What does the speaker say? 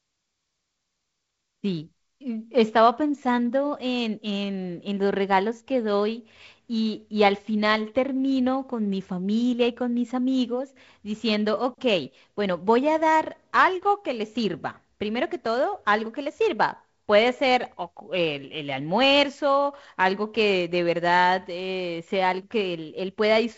Sí, y estaba pensando en, en, en los regalos que doy y, y al final termino con mi familia y con mis amigos diciendo, ok, bueno, voy a dar algo que les sirva. Primero que todo, algo que les sirva. Puede ser o cu- el, el almuerzo, algo que de verdad eh, sea algo que él él pueda